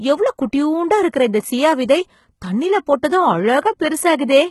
எவ்ளோ குட்டியூண்டா இருக்கற இந்த சியா விதை, தண்ணில போட்டதும் அழகா பெருசாகுதே...